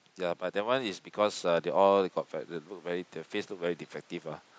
ya but that one is because they all they got the face look very defective ah